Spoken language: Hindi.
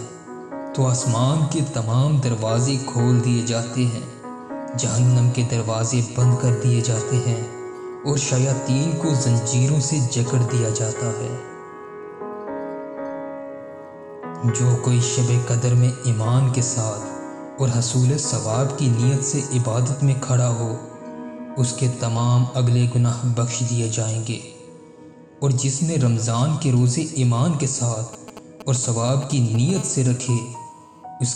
तो आसमान के तमाम दरवाजे खोल दिए जाते हैं जहन्नम के दरवाजे बंद कर दिए जाते हैं और शयातीन को जंजीरों से जकड़ दिया जाता है जो कोई शब कदर में ईमान के साथ और हसूल सवाब की नीयत से इबादत में खड़ा हो उसके तमाम अगले गुनाह बख्श दिए जाएंगे और जिसने रमज़ान के रोज़े ईमान के साथ और सवाब की नीयत से रखे उसके